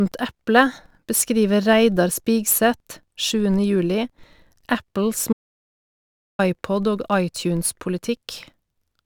eple" beskriver Reidar Spigseth 7. juli Apples iPod- og iTunes-politikk.